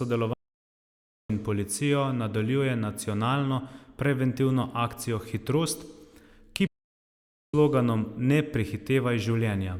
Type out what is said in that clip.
sodelovanju in policijo nadaljuje nacionalno preventivno akcijo Hitrost, ki sloganom Ne prehitevaj življenja.